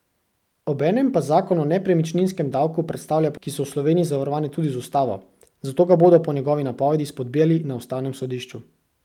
Obenem pa zakon o nepremičninskem davku predstavlja ki so v Sloveniji zavarovane tudi z ustavo, zato ga bodo po njegovi napovedi spodbijali na ustavnem sodišču.